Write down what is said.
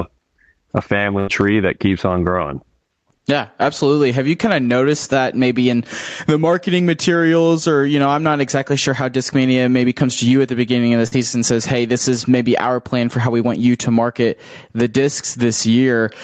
a family tree that keeps on growing. Yeah, absolutely. Have you kind of noticed that maybe in the marketing materials, or you know, I'm not exactly sure how Discmania maybe comes to you at the beginning of the season and says, "Hey, this is maybe our plan for how we want you to market the discs this year."